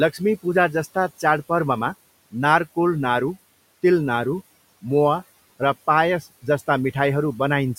लक्ष्मी पूजाजस्ता चाडपर्वमा नारकोल नारु, तिल नारु, मोआ र पायस जस्ता मिठाईहरू बनाइन्छन्।